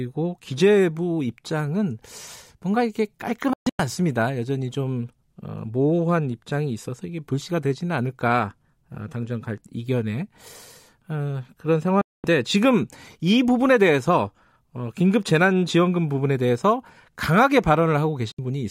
그리고 기재부 입장은 뭔가 이게 렇 깔끔하지는 않습니다. 여전히 좀 어, 모호한 입장이 있어서 이게 불씨가 되지는 않을까 어, 당장갈 이견에 어, 그런 상황인데 지금 이 부분에 대해서 긴급 재난 지원금 부분에 대해서 강하게 발언을 하고 계신 분이